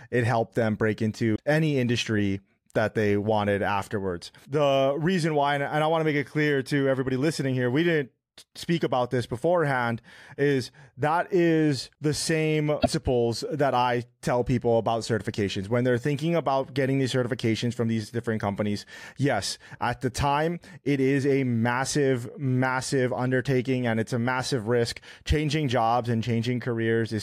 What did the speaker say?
it helped them break into any industry that they wanted afterwards. The reason why, and I want to make it clear to everybody listening here, we didn't speak about this beforehand is that is the same principles that I tell people about certifications when they're thinking about getting these certifications from these different companies. Yes, at the time it is a massive massive undertaking and it's a massive risk. Changing jobs and changing careers is